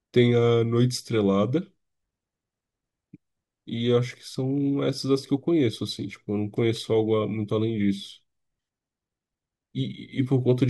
tem a Noite Estrelada, e acho que são essas as que eu conheço, assim, tipo, eu não conheço algo a- muito além disso. E, e por conta